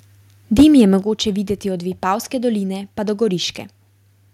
Dim je mogoče videti od Vipavske doline pa do Goriške.